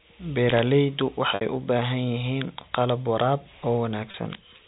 Beeraleydu waxay u baahan yihiin qalab waraab oo wanaagsan.